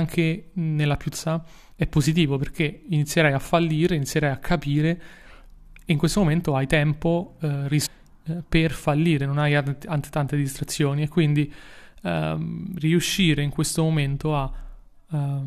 anche nella più ignoranza è positivo perché inizierai a fallire, inizierai a capire e in questo momento hai tempo, eh, eh, per fallire, non hai ant- tante distrazioni e quindi ehm, riuscire in questo momento a